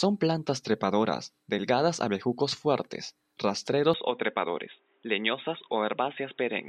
Son plantas trepadoras delgadas a bejucos fuertes, rastreros o trepadores, leñosas o herbáceas